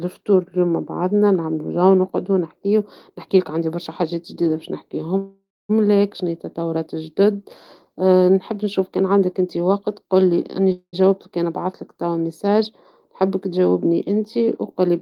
مع بعض اليوم. شنو رأيك في الساعة الثانية؟ نجم نتقابل في المطعم المفضل متاعنا، ونستمتع بوجبة لذيذة. نحب نسمع أخبارك ونشارك بعض القصص. استنى في ردك،